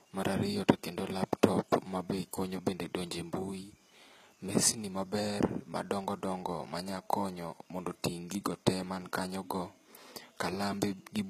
mar ariyo to kendo laptop ma be konyo bende donjo e mbui. Mesni maber madongo dongo manya konyo mondo oting' gigo te man kanyogo. Kalambe gi